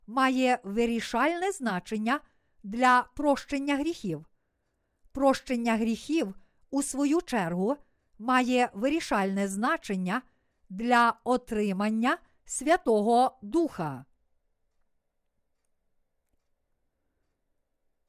має вирішальне значення для прощення гріхів. Прощення гріхів, у свою чергу, має вирішальне значення для отримання Святого Духа.